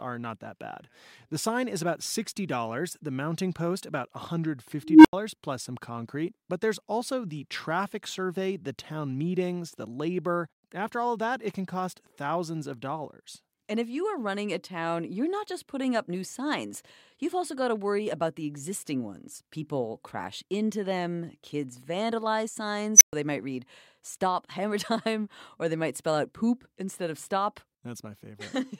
are not that bad. The sign is about $60, the mounting post about $150 plus some concrete, but there's also the traffic survey, the town meetings, the labor. After all of that, it can cost thousands of dollars. And if you are running a town, you're not just putting up new signs. You've also got to worry about the existing ones. People crash into them, kids vandalize signs, they might read stop hammer time, or they might spell out poop instead of stop. That's my favorite.